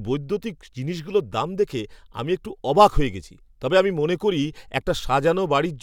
বৈদ্যুতিক জিনিসগুলোর দাম দেখে আমি একটু অবাক হয়ে গেছি, তবে আমি মনে করি একটা সাজানো বাড়ির